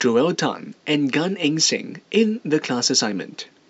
Joel Tan and Gan Eng Seng in the class assignment